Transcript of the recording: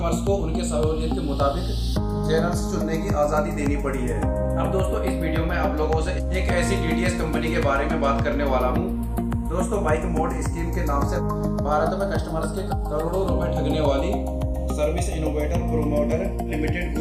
को उनके सहूलियत के मुताबिक चैनल्स चुनने की आज़ादी देनी पड़ी है अब दोस्तों इस वीडियो में आप लोगों से एक ऐसी डी कंपनी के बारे में बात करने वाला हूँ दोस्तों बाइक मोड स्कीम के नाम से भारत में कस्टमर्स के करोड़ों रुपए ठगने वाली सर्विस इनोवेटर प्रोमोटर लिमिटेड